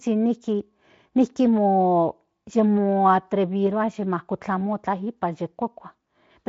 nijki nijki yimoatreverua majtlatlamoka ipan kuakua